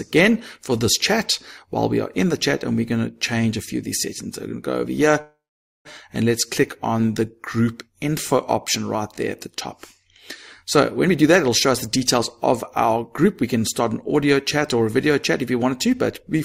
again for this chat while we are in the chat. And we're going to change a few of these settings. So we're going to go over here and let's click on the group info option right there at the top. So when we do that, it'll show us the details of our group. We can start an audio chat or a video chat if you wanted to, but we